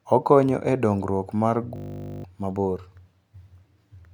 Okonyo e dongruok mar mabor.